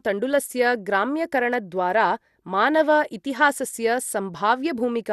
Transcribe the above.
तण्डुलस्य ग्राम्यकरणद्वारा मानव इतिहासस्य सम्भाव्यभूमिका